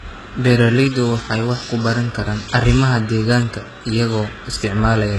Beeraleydu waxay wax ku baran karaan arrimaha deegaanka iyagoo isticmaalaya